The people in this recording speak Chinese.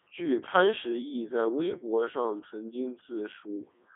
据潘石屹在微博上曾经自述